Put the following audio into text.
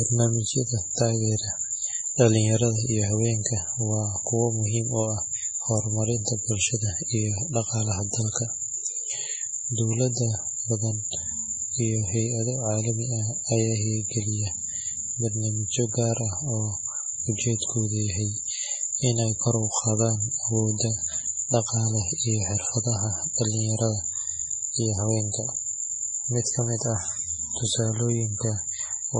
Barnaamijyada taageera dhalinyarada iyo haweenka waa kuwo muhiim u ah horumarinta bulshada iyo dhaqaalaha dalka. Dowlado badan iyo hay’ado caalami ah ayaa hirgeliya barnaamijyo gaar ah oo ujeedkoodu yahay in ay kor u qaadaan awoodda dhaqaale iyo xirfadaha dhalinyarada iyo haweenka. Mid ka mid ah tusaalooyinka